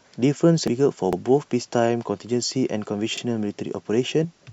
different sinner configured for both peacetime contingency and conventional military operations